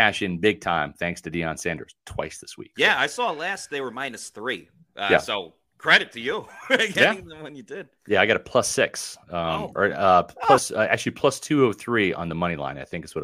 cash in big time thanks to Deion Sanders twice this week. Yeah, I saw last they were minus three. Uh, yeah. So credit to you getting yeah. you did. Yeah, I got a plus six, um, oh. or uh, ah. plus uh, actually plus two hundred oh three on the money line. I think is what